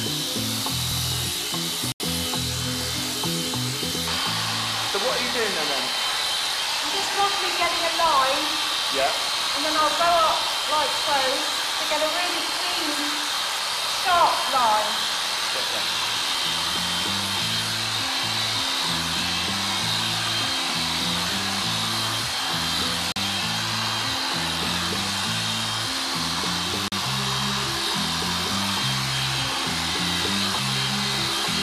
Yeah. And then I'll go up like so to get a really clean, sharp line.